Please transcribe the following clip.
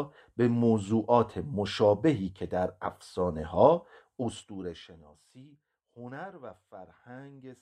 به موضوعات مشابهی که در افسانه ها، استور شناسی، هنر و فرهنگ